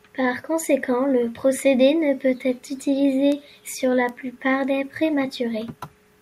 Par conséquent, le procédé ne peut être utilisé sur la plupart des prématurés.